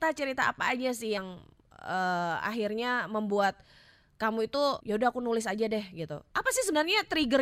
Cerita-cerita apa aja sih yang uh, akhirnya membuat kamu itu yaudah aku nulis aja deh gitu. Apa sih sebenarnya triggernya